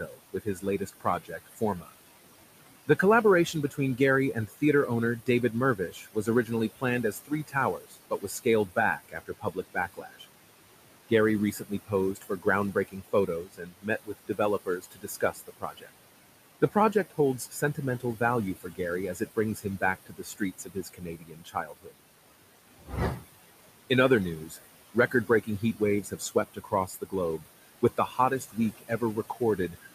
with his latest project, Forma. The collaboration between Gehry and theater owner David Mirvish was originally planned as three towers but was scaled back after public backlash. Gehry recently posed for groundbreaking photos and met with developers to discuss the project. The project holds sentimental value for Gehry as it brings him back to the streets of his Canadian childhood. In other news, Record breaking heat waves have swept across the globe, with the hottest week ever recorded